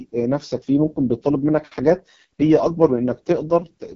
نفسك فيه ممكن بيطلب منك حاجات هي اكبر من انك تقدر ت-